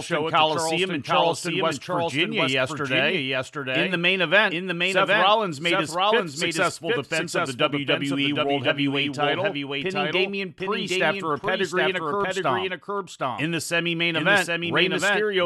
Show at the Charleston Coliseum in Charleston, West Virginia yesterday. In the main event, Seth Rollins made his fifth successful defense of the WWE World Heavyweight title, pinning Damian Priest after a pedigree and a curb stomp. In the semi main event,